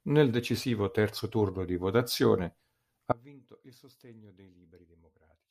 Nel decisivo terzo turno di votazione, ha